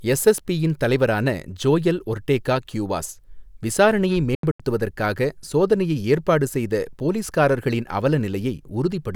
எஸ்எஸ்பியின் தலைவரான Joel Ortega Cuevas, விசாரணையை மேம்படுத்துவதற்காக சோதனையை ஏற்பாடு செய்த போலீஸ்காரர்களின் அவலநிலையை